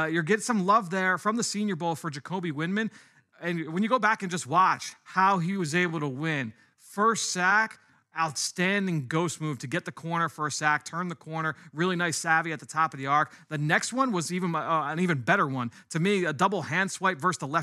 you're getting some love there from the Senior Bowl for Jacoby Windmon. And when you go back and just watch how he was able to win, first sack, outstanding ghost move to get the corner for a sack, turn the corner, really nice savvy at the top of the arc. The next one was even uh, an even better one. To me, a double hand swipe versus the left